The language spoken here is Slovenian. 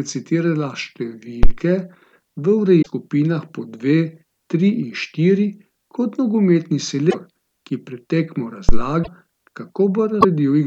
odrecitirala številke v urejenih skupinah po dve, tri in štiri, kot nogometni selektor, ki pred tekmo razlaga, kako bo razporedil